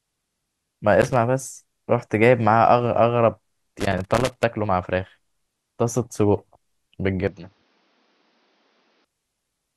ما اسمع بس رحت جايب معاها أغ- أغرب يعني طلب تاكله مع فراخ طاسة سجق بالجبنة